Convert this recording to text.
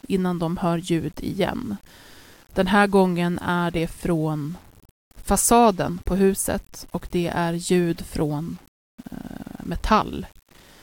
innan de hör ljud igen. Den här gången är det från fasaden på huset och det är ljud från eh, metall.